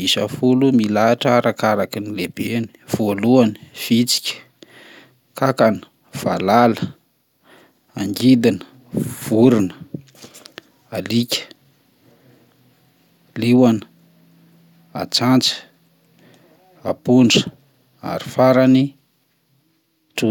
miisa folo milahatra arakarakan'ny lehibeany: voalohany vitsika, kankana, valala, angidina, vorona, alika, liona, atsantsa, ampondra ary farany